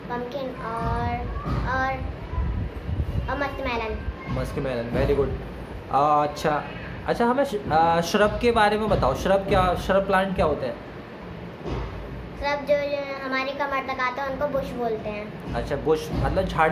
pumpkin और और और muskmelon muskmelon very good अच्छा अच्छा हमें uh, श्रब के बारे में बताओ श्रब क्या श्रब प्लांट क्या होते हैं श्रब जो, हमारी कमर तक आते हैं उनको बुश बोलते हैं अच्छा बुश मतलब झाड़ी